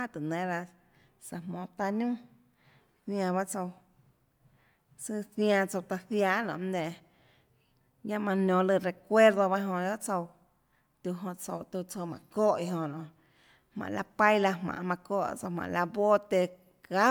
çuahàtùhå nénâ laã saã jmonå taâ niunà zianã bahâ tsouã sùà zianã tsouã taã ziaã guiohà nonê mønâ nenè guiaâ manã nionå lùã recuerdo pahâ jonã guiohà tsouã tiuã jonã tiuã tsouã mánhå çóhã iã jonã nionê jmánhå laã paila jmánhå manã çóhã tsouã jmánhå laã bote çahà jonã